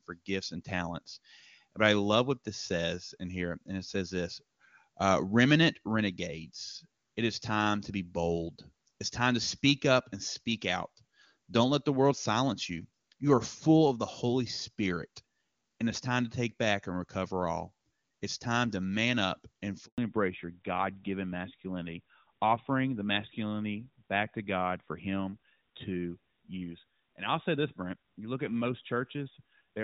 for gifts and talents. But I love what this says in here. And it says this uh, Remnant renegades, it is time to be bold. It's time to speak up and speak out. Don't let the world silence you. You are full of the Holy Spirit, and it's time to take back and recover all. It's time to man up and fully embrace your God given masculinity, offering the masculinity back to God for Him to use. And I'll say this, Brent. You look at most churches, they